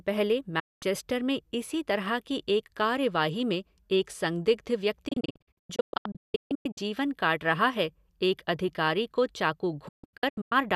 पहले मैनचेस्टर में इसी तरह की एक कार्यवाही में एक संदिग्ध व्यक्ति ने, जो अब जेल में जीवन काट रहा है, एक अधिकारी को चाकू घोंपकर मार